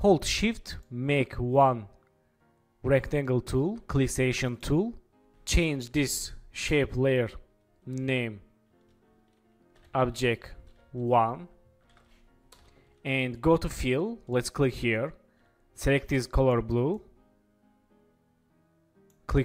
hold shift, make one rectangle tool, clickation tool, change this shape layer name object 1 and go to fill, let's click here, select this color blue, click